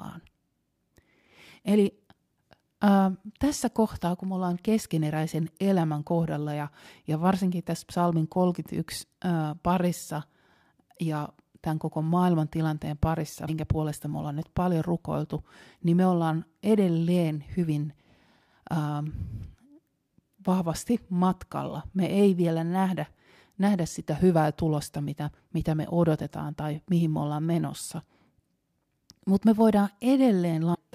Eli ää, tässä kohtaa, kun me ollaan keskeneräisen elämän kohdalla ja, ja varsinkin tässä psalmin 31 ää, parissa ja tämän koko maailman tilanteen parissa, minkä puolesta me ollaan nyt paljon rukoiltu, niin me ollaan edelleen hyvin ää, vahvasti matkalla. Me ei vielä nähdä, nähdä sitä hyvää tulosta, mitä, mitä me odotetaan tai mihin me ollaan menossa. Mutta me voidaan edelleen laittaa